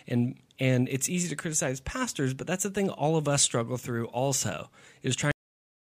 And and it's easy to criticize pastors, but that's the thing all of us struggle through also is trying status